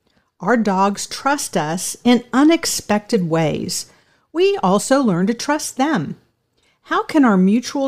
Our dogs trust us in unexpected ways. We also learn to trust them. How can our mutual